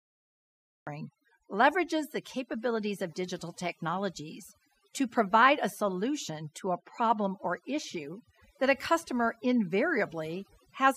offering leverages the capabilities of digital technologies to provide a solution to a problem or issue that a customer invariably hasn't